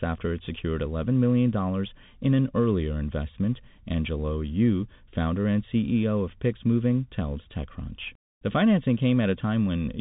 after it secured $11 million in an earlier investment, Angelo Yu, founder and CEO of Pix Moving, tells TechCrunch. The financing came at a time when